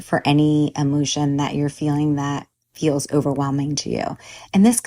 for any emotion that you're feeling that feels overwhelming to you. And this